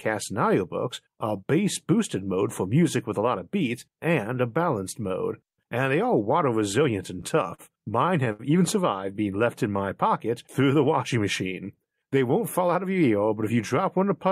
and audiobooks, a bass boosted mode for music with a lot of beats, and a balanced mode. And they all water resilient and tough. Mine have even survived being left in my pocket through the washing machine. They won't fall out of your ear, but if you drop one in a puddle